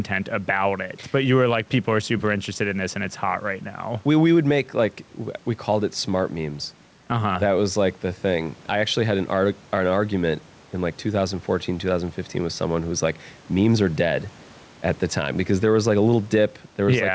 about it, but you were like, people are super interested in this and it's hot right now. We, we would make like, we called it smart memes. Uh-huh. That was like the thing. I actually had an, art, an argument in like 2014, 2015 with someone who was like, memes are dead at the time because there was like a little dip. There was yeah.